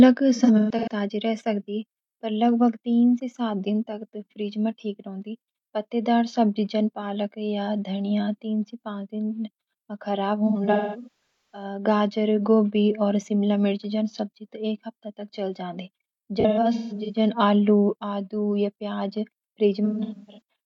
समय तक ताज़ी रह सकदी, पर लगभग तीन सी सात दिन तक फ़्रिज मा ठीक रौंदी । पत्तेदार सब्ज़ी जन पालक या धनिया तीन सी पांच दिन मा खराब होन लगदु । गाजर, गोभी, और शिमला मिर्च जन सब्जी त एक हफ़्ता तक चल जांदी। जड़ वाली सब्ज़ियाँ जन आलू, आदु, या प्याज फ़्रिज मा ना पर,